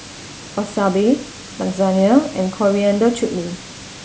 Wasabi Lasagne and Coriander Chutney